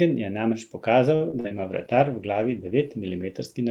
je namreč pokazal, da ima vratar v glavi devet milimetrski